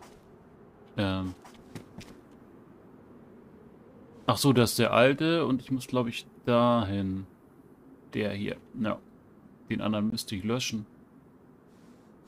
Ähm. Ach so, das ist der alte und ich muss, glaube ich, dahin. Der hier. Ja. Den anderen müsste ich löschen.